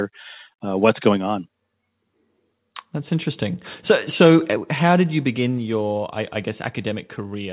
uh, what's going on. That's interesting. So, so uh, how did you begin your, I, I, guess, academic career,